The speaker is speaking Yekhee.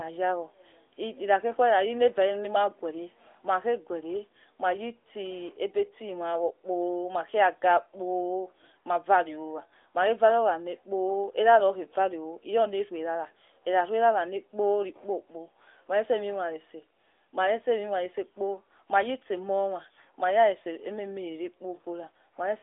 yawo ikha ghe ira yawo yo le vare maghure, mahaghe gue haoitsi ebofo mawo makhaga kpo ma vare. Mahaghe vare owale era ra ghe vare yole eve era na ikhage rue era likpo lekpo kpo ma itse mie ma iste ma kha itse mi ma itse makha itse mi ma itse lekpo, ma ye itse emo ma. Maya itse maimie ne re kpo obora maghe itse